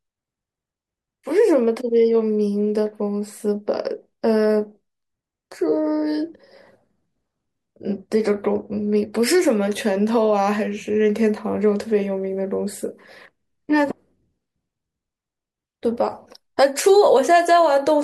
不是什么特别有名的公司吧？呃，这嗯，这个公名不是什么拳头啊，还是任天堂这种特别有名的公司，应该对吧？啊，出！我现在在玩动